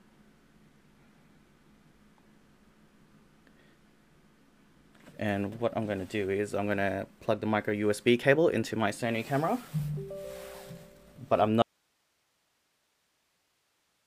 And what I'm gonna do is I'm gonna plug the micro USB cable into my Sony camera, but I'm not